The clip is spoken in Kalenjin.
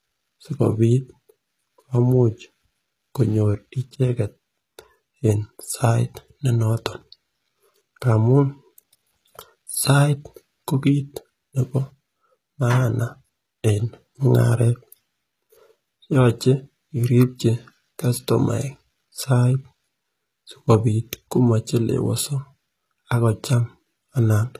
sikopit komuche konyor icheket en sait ne noton amun sait ko kit nebo maana en mungaret yoche iripchi kastomaek sait sikopit komochelewoso ak kocham anan